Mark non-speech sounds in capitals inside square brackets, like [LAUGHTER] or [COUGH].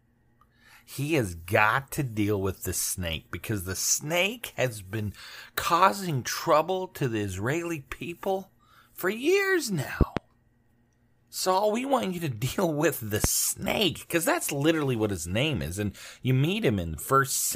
He has got to deal with the snake because the snake has been causing trouble to the Israeli people for years now. Saul, we want you to [LAUGHS] deal with the snake, because that's literally what his name is. And you meet him in 1